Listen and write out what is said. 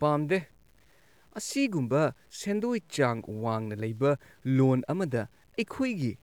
ꯄꯥꯝꯗꯦ! ꯑꯁꯤꯒꯨꯝꯕ ꯁꯦꯟꯗꯣꯏ ꯆꯥꯡ ꯋꯥꯡꯅ ꯂꯩꯕ ꯂꯣꯟ ꯑꯃꯗ ꯑꯩꯈꯣꯏꯒꯤ